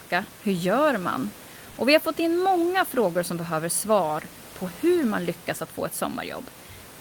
Hur gör man? Och vi har fått in många frågor som behöver svar på hur man lyckas att få ett sommarjobb.